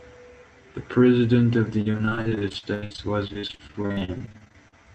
The President of the United States was his friend.